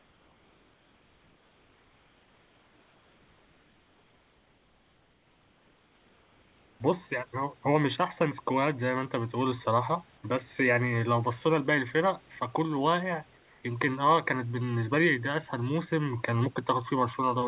بص يعني هو هو مش احسن سكواد زي ما انت بتقول الصراحه بس يعني لو بصينا لباقي الفرق فكل واقع يمكن اه كانت بالنسبه لي ده اسهل موسم كان ممكن تاخد فيه برشلونه دوري